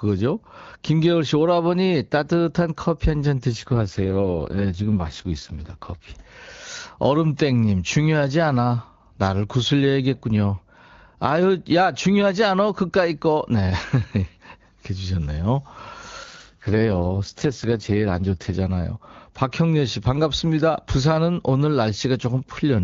그거죠. 김계월 씨 오라버니 따뜻한 커피 한 잔 드시고 하세요. 예, 네, 지금 마시고 있습니다. 커피. 얼음땡님 중요하지 않아. 나를 구슬려야겠군요. 아유, 야, 중요하지 않어 그까이 거. 네. 이렇게 주셨네요. 그래요. 스트레스가 제일 안 좋대잖아요. 박형렬 씨, 반갑습니다. 부산은 오늘 날씨가 조금